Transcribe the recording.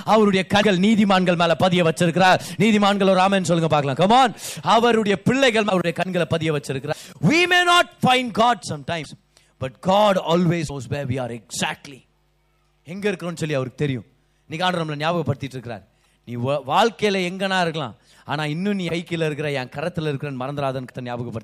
அவருடைய கண்கள் நீதிமான்கள் மேல பதிய வச்சிருக்கிறார் நீதிமான்கள் ஒரு ஆமன் சொல்லுங்க பார்க்கலாம் கமான் அவருடைய பிள்ளைகள் அவருடைய கண்களை பதிய வச்சிருக்கிறார் we may not find god sometimes but god always knows where we are exactly எங்க இருக்கிறோம்னு சொல்லி அவருக்கு தெரியும் இன்னைக்கு ஆண்டு நம்மளை ஞாபகப்படுத்திட்டு இருக்கிறார் நீ வாழ்க்கையில் எங்கன்னா இருக்கலாம் ஆனால் இன்னும் நீ கை கீழே இருக்கிற என் கரத்தில் இருக்கிற மறந்துராதன் கருத்தை ஞாபகப்படுத்திட்டு